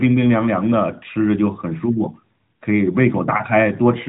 冰冰凉凉的，吃着就很舒服，可以胃口大开，多吃